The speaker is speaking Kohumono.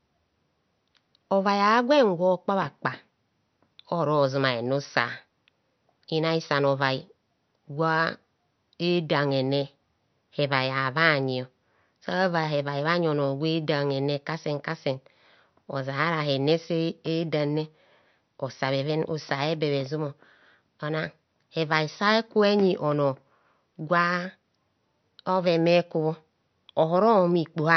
ovai a'gwen gwo kpabhakpab ohorozuma hene usa. Inai san ovai gwedam henehevai ava bhanyio, sa bhava hene bhanyi onor gwa edam hene kasen kasen ozara hene se damne osa bheven usa bhebe bhezumo, onan hevai sa heku onyi onor gwa bhoven bhekubho ohoro bumor ikpoho